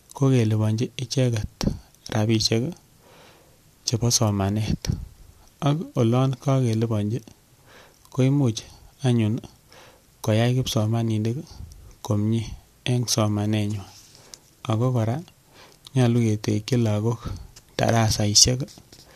ko keliponji icheget rabishek chebo somanet. Ak olon kogeliponji koimuch anyun koyai kipsomaninik komie en somanenywan. Ago kora nyolu ketiki lagok darasaisiek